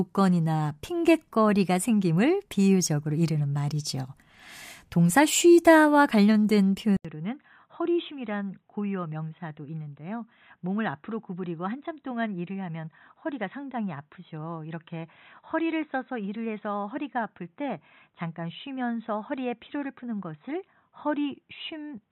조건이나 핑곗거리가 생김을 비유적으로 이르는 말이죠 동사 쉬다와 관련된 표현으로는 허리쉼이란 고유어 명사도 있는데요. 몸을 앞으로 구부리고 한참 동안 일을 하면 허리가 상당히 아프죠. 이렇게 허리를 써서 일을 해서 허리가 아플 때 잠깐 쉬면서 허리에 피로를 푸는 것을 허리 쉼이라고